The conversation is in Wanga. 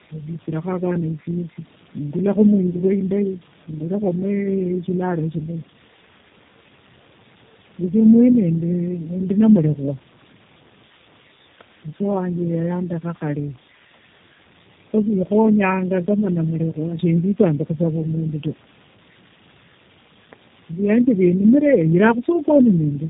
nelipirakho vana ifisi, engulakhomo inguvo indai, ngulekhomo shilaro shilai, esie mwene endi namurekhwa, mzee wanje yandekha khare, kho vikhonyanga kama namurekhwa senzithanga khusava mundu taa, vyanje vyanimire eyira khusokoni engusia